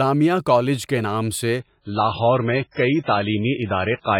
اسلامیہ college کے نام سے لاہور میں کٔی تعلیمی ادارے قایم